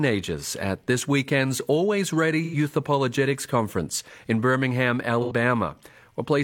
teenagers at this weekend's Always Ready Youth Apologetics Conference in Birmingham, Alabama, or placing